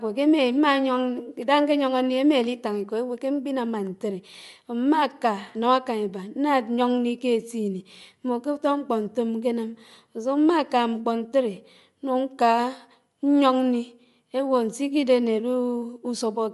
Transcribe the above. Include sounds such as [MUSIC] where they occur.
[UNINTELLIGIBLE] ídóhá ñké yóñó ñké émá élí táñ ikó éwò ké mkpínámá ñtéré, mmá ká ánám ákáñ íbá ñnǎ yóñ ñni k’etini, mmò kùtó mkpó ñtòm nkénám, ùsùk mmá ká mkpó ñteré, ñnùñ ñká ñyóñ ñní, ówó ñsíkídé nélùùù ùsóbókídém